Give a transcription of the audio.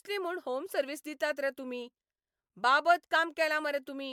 कसली म्हूण home service दितात रे तुमी, बाबत काम केलां मरे तुमी.